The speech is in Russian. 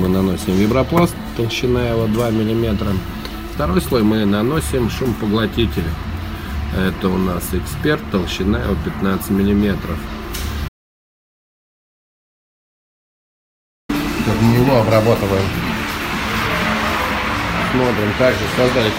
мы наносим вибропласт, толщина его 2 мм. Второй слой мы наносим шумпоглотитель. Это у нас эксперт, толщина его 15 мм. как мы его обрабатываем. Смотрим. Также создали